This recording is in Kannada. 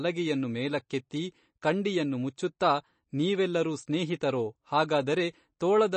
ಹಲಗೆಯನ್ನು ಮೇಲಕ್ಕೆತ್ತಿ ಕಂಡಿಯನ್ನು ಮುಚ್ಚುತ್ತಾ ನೀವೆಲ್ಲರೂ ಸ್ನೇಹಿತರೋ ಹಾಗಾದರೆ ತೋಳದ